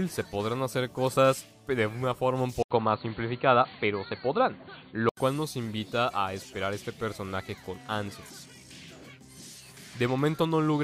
se podrán hacer cosas de una forma un poco más simplificada, pero se podrán. Lo cual nos invita a esperar este personaje con ansias. De momento no logré